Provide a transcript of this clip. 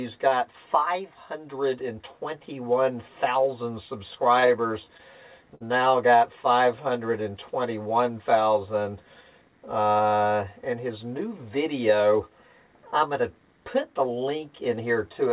He's got 521,000 subscribers. Now got 521,000 uh, and his new video, I'm going to put the link in here to